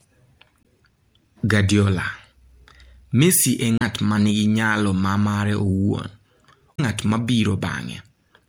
Guardiola: Messi en ng'at ma nigi nyalo ma mare owuon. ng'at ma biro bang'e,